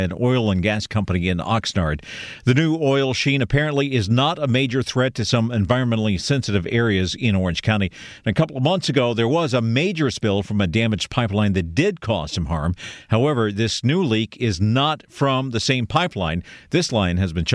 an oil and gas company in Oxnard. The new oil sheen apparently is not a major threat to some environmentally sensitive areas in Orange County. And a couple of months ago, there was a major spill from a damaged pipeline that did cause some harm. However, this new leak is not from the same pipeline. This line has been